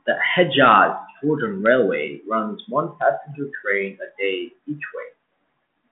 The Hedjaz Jordan Railway runs one passenger train a day each way.